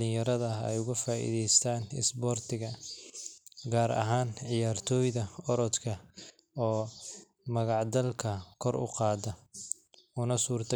gaar ahaan ciyaartoyga orodka,